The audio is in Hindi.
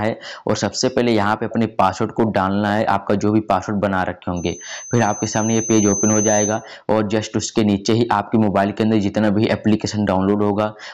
है और सबसे पहले यहाँ पर अपने पासवर्ड को डाल डालना है आपका जो भी पासवर्ड बना रखे होंगे फिर आपके सामने ये पेज ओपन हो जाएगा और जस्ट उसके नीचे ही आपके मोबाइल के अंदर जितना भी एप्लीकेशन डाउनलोड होगा